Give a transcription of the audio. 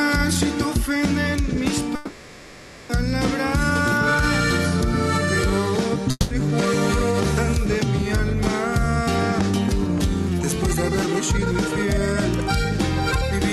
si te ofenden mis palabras, pero te juro tan de mi alma. Después de haberme sido infiel, mi